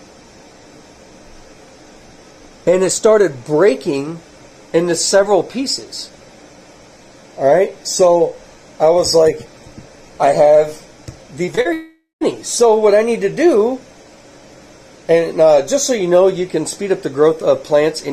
And it started breaking into several pieces. All right, so I was like, I have the variant, mini. So what I need to do and uh, just so you know, you can speed up the growth of plants, any